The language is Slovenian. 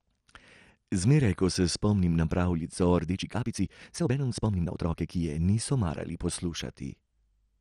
Zmeraj, ko se spomnim na pravljico o Rdeči kapici, se obenem spomnim na otroke, ki je niso marali poslušati.